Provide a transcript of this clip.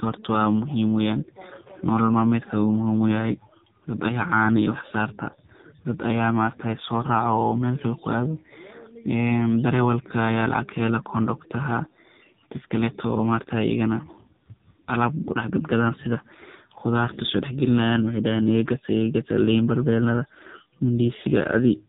baska muhiim weeyan, nolol malmeedka ayuu muhiim utahay, dad ayaa caano iyo wax saarta, dad ayaa soo raaco oo meel kale kuaado, darawalka ayaa lacag kahelo,[conductor]ha, dad kale oo wax kudex gadgado, qudaarta soo dex galinaayan, waxeey dahaana iga gata iga gata, liinta, ndiziga,